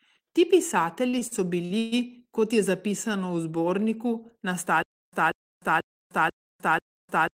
Ti pisatelji so bili, kot je zapisano v zborniku, nastalem